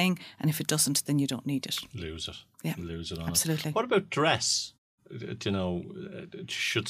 saying? And if it doesn't, then you don't need it. Lose it. Yeah. Lose it on Absolutely. It. What about dress? You know, uh, should